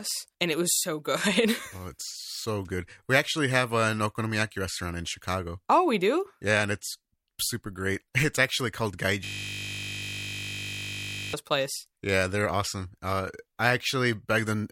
us and it was so good. oh, it's so good. We actually have an okonomiyaki restaurant in Chicago. Oh, we do? Yeah, and it's super great. It's actually called Gaijin. this place. Yeah, they're awesome. Uh, I actually begged them